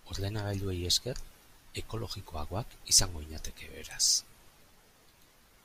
Ordenagailuei esker, ekologikoagoak izango ginateke, beraz.